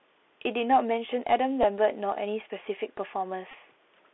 IT did not mention Adam lambert nor any specific performers